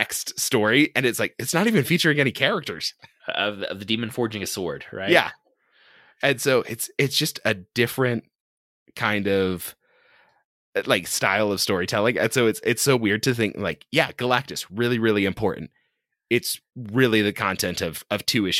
next story and it's like it's not even featuring any characters of, of the demon forging a sword, right? Yeah. And so it's it's just a different kind of eh, like style of storytelling. And so it's it's so weird to think like, yeah, Galactus really really important. It's really the content of of two